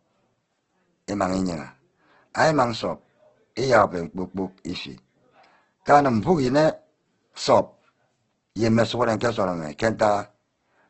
ímangi íyira. arí ímang ńsup íyai oven kpor-kpork echi. ke anim muuk nne sup yene mme sughuren ke nsort amme. ntack